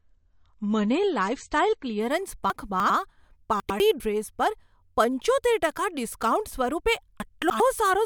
મને Lifestyle clearance પાંખમાં party dress પર પંચોતેર ટકા ડિસ્કાઉન્ટ સ્વરૂપે આટલો સારો